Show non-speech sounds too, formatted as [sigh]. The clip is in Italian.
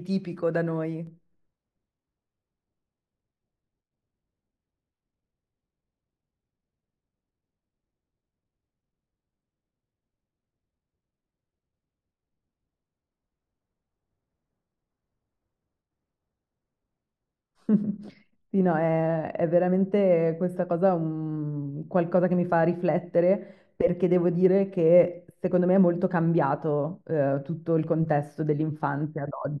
tipico da noi. [laughs] Sì, no, è, è veramente questa cosa un, qualcosa che mi fa riflettere perché devo dire che secondo me è molto cambiato eh, tutto il contesto dell'infanzia ad